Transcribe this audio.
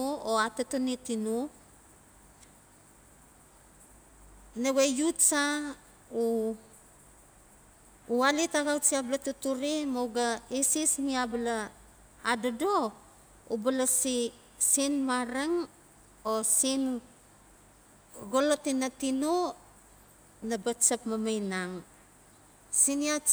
o atatoni tino, nawe u cha u alet axauchi abala totore ma uga eses mi abala adodo uba lasi chap mamainang. Sin ya cha